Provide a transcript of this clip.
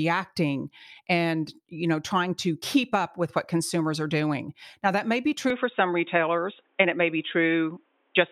reacting and you know trying to keep up with what consumers are doing. Now that may be true for some retailers and it may be true just